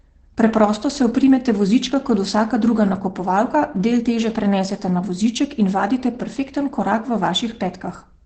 Preprosto se oprimete vozička kot vsaka druga nakupovalka, del teže prenesete na voziček in vadite perfekten korak v vaših petkah.